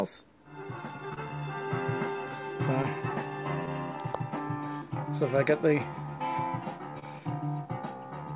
else so, so if I get the